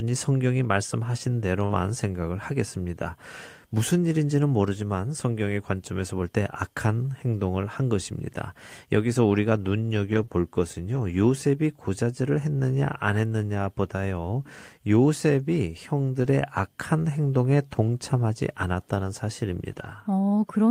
성경이 말씀하신 대로만 생각을 하겠습니다. 무슨 일인지는 모르지만 성경의 관점에서 볼 때 악한 행동을 한 것입니다. 여기서 우리가 눈여겨 볼 것은요. 요셉이 고자질을 했느냐 안 했느냐보다요. 요셉이 형들의 악한 행동에 동참하지 않았다는 사실입니다. 어,